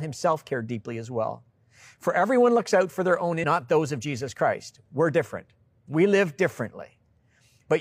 himself cared deeply as well. For everyone looks out for their own not those of Jesus Christ. We're different. We live differently. But